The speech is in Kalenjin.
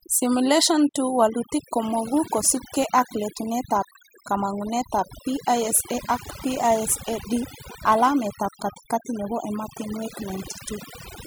Simulation 2 walutik komogu kosubke ak letunetab kamangunetab PISA ak PISA-D, alametab katikati nebo ematinwek 92